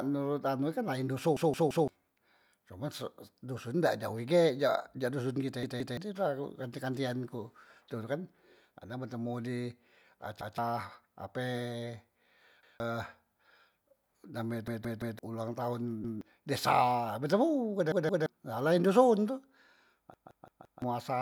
norot anu kan laen doson, cuman sek doson kak dak jaoh ige jak doson kite kan, tu lah kanti- kanti an ku kan, kadang betemu di acara ape eh name tu ulang taon desa betemu kadang tu laen doson tu, ade betemu asan